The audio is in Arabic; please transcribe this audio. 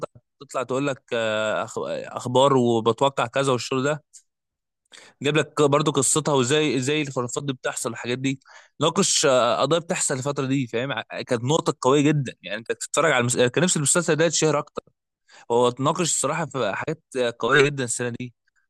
بتطلع تقول لك آه، أخ- اخبار وبتوقع كذا والشغل ده جاب لك برضو قصتها وازاي ازاي الخرافات دي بتحصل والحاجات دي ناقش آه، قضايا بتحصل الفتره دي فاهم ع- كانت نقطه قويه جدا يعني انت بتتفرج على المس... كان نفس المسلسل ده يتشهر اكتر هو اتناقش الصراحه في حاجات قويه جدا السنه دي